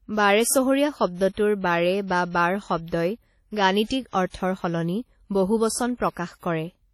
বাৰেচহৰীয়া শব্দটোৰ বাৰে বা বাৰ শব্দই গাণিতিক অৰ্থৰ সলনি বহুবচন প্ৰকাশ কৰে